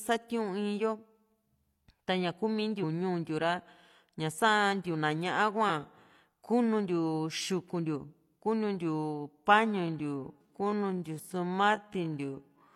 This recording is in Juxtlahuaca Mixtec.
satiun in yo taña kuu mintiu ñuu ntiu ra ña santiu na ña hua kununtiu xukuntiu kununtiu pañu ntiu kununtiu sumati ntiu